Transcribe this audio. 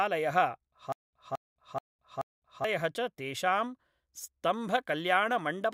च तेषां स्तम्भकल्याणमण्डपशैल्याः